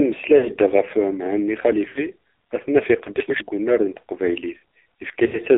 nemmeslay-d ɣef Mhenni Xalifi, ad t-naf iqeddec deg unnar n teqbaylit, yefka-as